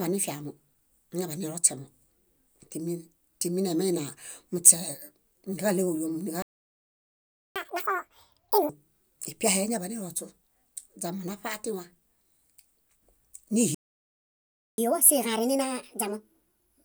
Iñaḃanifiamo, iñaḃanilośemo timi timinemeina muśeniġaɭeg óyom naxo énoo, ipiaheiñaḃanilośu: źamonaṗatiwa. Níhiewa siġarin inaaźamon.